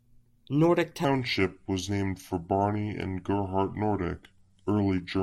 Nordick Township was named for Barney and Gerhard Nordick, early